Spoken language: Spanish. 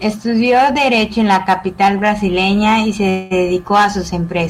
Estudió Derecho en la capital brasileña y se dedicó a sus empresas.